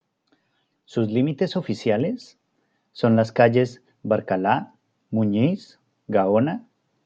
Sus límites oficiales son las calles: Barcala, Muñiz, Gaona,